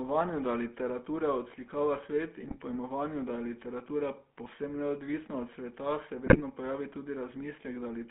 pojmovanju, da literatura odslikava svet, in pojmovanju, da je literatura povsem neodvisna od sveta, se vedno pojavi tudi razmislek, da